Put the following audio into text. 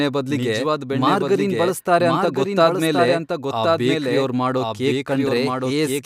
ನಿಜ್ವಾದ್ ಬೆಣ್ಣೆ ಬದ್ಲಿಗೆ ಮಾರ್ಗರೀನ್ ಬಳ್ಸ್ತಾರೆ ಅಂತ ಗೊತ್ತಾದ್ಮೇಲೆ ಆ ಬೇಕ್ರಿಯೋರ್ ಮಾಡೋ ಕೇಕ್